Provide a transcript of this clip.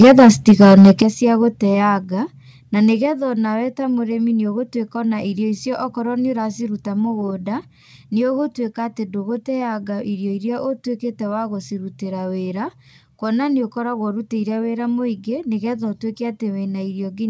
nĩgetha citikoneke cia gũteanga, na nĩgetha onawe ta mũrĩmi nĩ ũgũtuĩka ona irio icio okorwo nĩ ũraciruta mũgũnda, nĩ ũgũtuĩka atĩ ndũgũteanga irio irĩa ũtuĩkĩte wa gũcirutĩra wĩra, kuona nĩ ũkoragwo ũrutĩire wĩra mũingĩ, nĩgetha ũtuĩke atĩ wĩna irio nginya